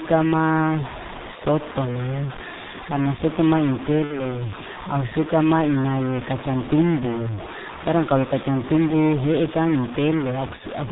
ma, soto ma karena soto ma intele au suka ma inae kacang tumbu barang kalu kacang tumbu hee kang intele aku